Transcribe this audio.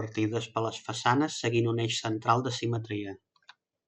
repartides per les façanes seguint un eix central de simetria.